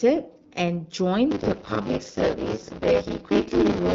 and joined the public service where he quickly rose